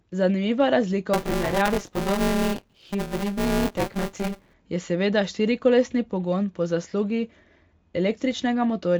Zanimiva razlika v primerjavi s podobnimi hibridnimi tekmeci je seveda štirikolesni pogon po zaslugi električnega motorja,